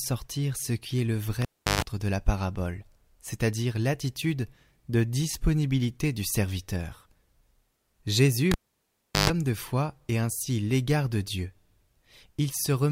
ressortir ce qui est le vrai centre de la parabole, c'est-à-dire l'attitude de disponibilité du serviteur. Jésus l'homme de foi est ainsi l'égard de Dieu. Il se